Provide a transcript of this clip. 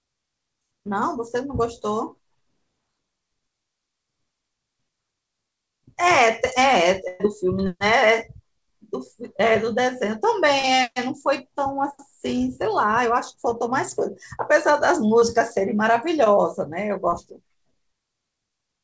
não, você não gostou? É, é, é do filme, né? É do, é, do desenho também, é, não foi tão assim, sei lá, eu acho que faltou mais coisa. Apesar das músicas serem maravilhosas, né? Eu gosto,